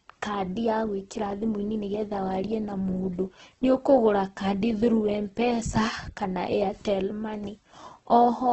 kandi ya gwĩkĩra thimũ-inĩ nĩgetha warie na mũndũ, nĩ ũkũgũra kandi through Mpesa kana Airtel Money. Oho,